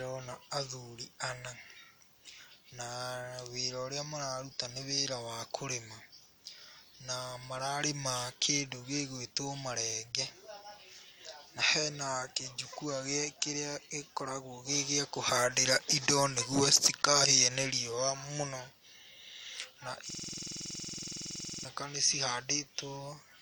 ndĩrona athuri ana na wĩra ũrĩa mararuta nĩ wĩra wa kũrĩma na mararĩma kĩndũ gĩgwĩtwo marenge. Hena kĩnjukua kĩrĩa gĩkoragwo gĩ gĩa kũhandĩra indo nĩguo citikahie nĩ riũa mũno na cironeka nĩ cihandĩtwo